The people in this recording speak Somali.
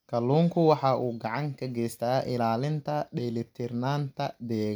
Kalluunku waxa uu gacan ka geystaa ilaalinta dheelitirnaanta